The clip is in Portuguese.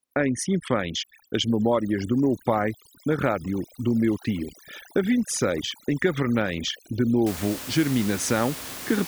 em Sinfãs, As Memórias do Meu Pai, na rádio do meu tio. A 26, em Cavernães, de novo Germinação, que